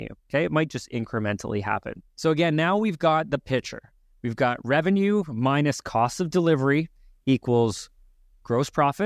Okay. It might just incrementally happen. So, again, now we've got the picture. We've got revenue minus cost of delivery equals gross profit,